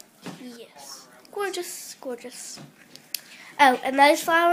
yes. Gorgeous gorgeous. Oh, and those flowers